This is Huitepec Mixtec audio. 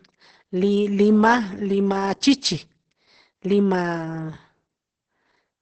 Lima lima chichi lima